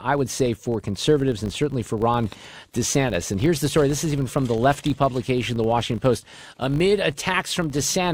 I would say, for conservatives and certainly for Ron DeSantis. And here's the story. This is even from the lefty publication, The Washington Post. Amid attacks from DeSantis,